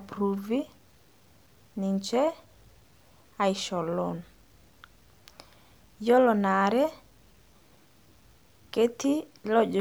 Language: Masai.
ne approve ninche aisholol, iyiolo naare, ketiu